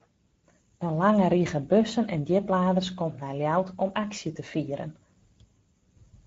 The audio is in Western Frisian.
In lange rige bussen en djipladers komt nei Ljouwert om aksje te fieren.